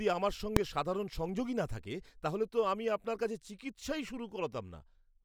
আমার সঙ্গে সাধারণ সংযোগই না থাকে, তাহলে তো আমি আপনার কাছে চিকিৎসাই শুরু করাতাম না।